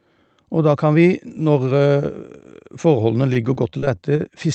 Og da kan vi, når forholdene ligger godt til rette,